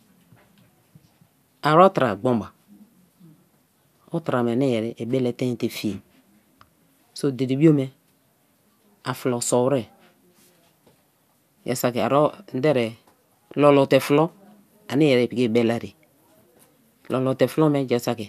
a otra gbon ba, otra me ani yeri i ibele tein te fiye so dede bio me a fulo sau wai, ja-a saki a endere lolote fulo ani yeri piki i belaer, lolote fulo me jaa saki